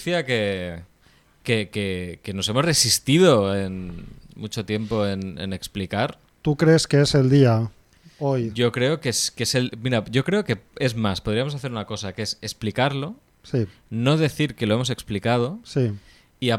que, que, nos hemos resistido en mucho tiempo en, explicar. ¿Tú crees que es el día hoy? Yo creo que es, que es el... Mira, yo creo que es más, podríamos hacer una cosa, que es explicarlo, sí. no decir que lo hemos explicado. Sí y